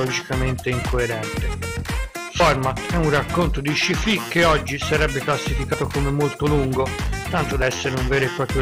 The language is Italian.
logicamente incoerente. Format è un racconto di sci che oggi sarebbe classificato come molto lungo, tanto da essere un vero e proprio